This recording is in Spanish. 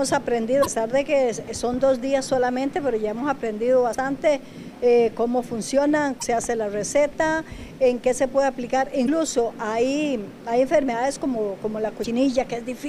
hemos aprendido, pesar de que son dos días solamente, pero ya hemos aprendido bastante eh, cómo funcionan, se hace la receta, en qué se puede aplicar. Incluso hay, hay enfermedades como, como la cochinilla, que es